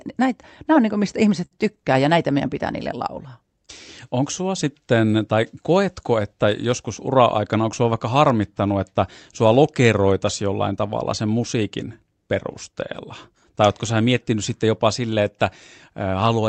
näitä, nämä on niin kuin, mistä ihmiset tykkää ja näitä meidän pitää niille laulaa. Onko sua sitten, tai koetko, että joskus ura-aikana, onko sua vaikka harmittanut, että sua lokeroitaisiin jollain tavalla sen musiikin perusteella? Tai oletko sä miettinyt sitten jopa sille, että haluaisin